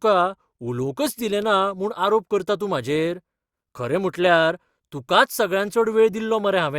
तुका उलोवंकच दिलें ना म्हूण आरोप करता तूं म्हाजेर? खरें म्हुटल्यार तुकाच सगळ्यांत चड वेळ दिल्लो मरे हावें.